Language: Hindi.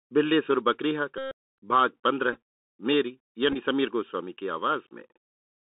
बिल्लेसुर बकरीहा भाग पंद्रह मेरी यानी समीर गोस्वामी की आवाज में